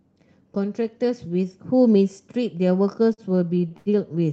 contractors with who mistreat their workers will be dealt with